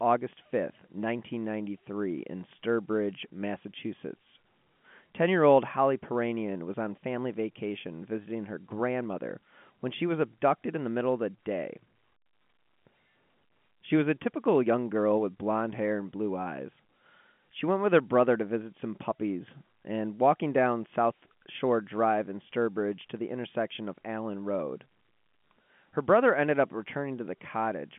August 5th, 1993, in Sturbridge, Massachusetts. 10 year old Holly Piirainen was on family vacation visiting her grandmother when she was abducted in the middle of the day. She was a typical young girl with blonde hair and blue eyes. She went with her brother to visit some puppies, and walking down South Shore Drive in Sturbridge to the intersection of Allen Road. Her brother ended up returning to the cottage,